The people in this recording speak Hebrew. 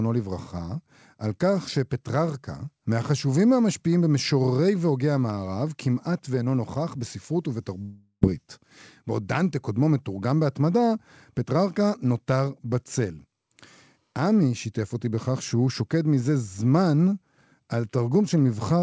לברכה, על כך שפטררקה, מהחשובים והמשפיעים במשוררי והוגי המערב, כמעט ואינו נוכח בספרות ובתרבות העברית. בעוד דנטה קודמו מתורגם בהתמדה, פטררקה נותר בצל. עמי שיתף אותי בכך שהוא שוקד מזה זמן על תרגום של מבחר